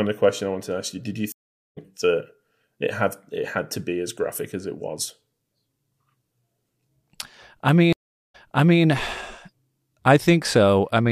on the question I wanted to ask you: Did you think that it had it had to be as graphic as it was? I mean, I think so. I mean,